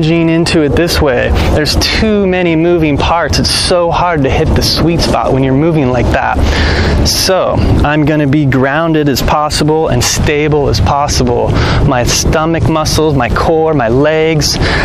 lunging into it this way. There's too many moving parts. It's so hard to hit the sweet spot when you're moving like that. So I'm going to be grounded as possible and stable as possible. My stomach muscles, my core, my legs,